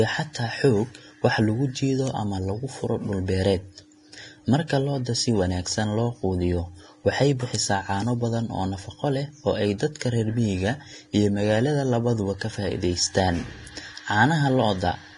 xataa xoog wax lagu jiido ama lagu furo dhul beereed. Marka lo’da si wanaagsan loo quudiyo, waxay bixisaa caano badan oo nafaqo leh oo ay dadka reer miyiga iyo magaalada labaduba ka faa’iidaystaan. Caanaha lo’da